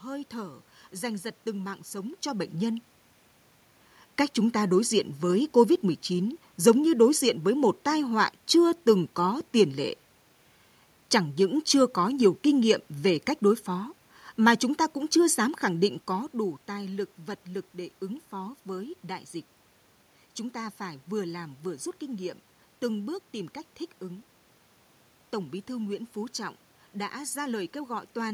hơi thở, giành giật từng mạng sống cho bệnh nhân – cách chúng ta đối diện với COVID-19 giống như đối diện với một tai họa chưa từng có tiền lệ. Chẳng những chưa có nhiều kinh nghiệm về cách đối phó, mà chúng ta cũng chưa dám khẳng định có đủ tài lực vật lực để ứng phó với đại dịch. Chúng ta phải vừa làm vừa rút kinh nghiệm, từng bước tìm cách thích ứng. Tổng Bí thư Nguyễn Phú Trọng đã ra lời kêu gọi toàn